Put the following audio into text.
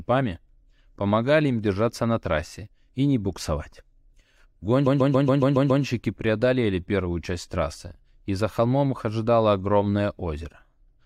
шипами, помогали им держаться на трассе и не буксовать. Гонщики преодолели первую часть трассы, и за холмом их ожидало огромное озеро.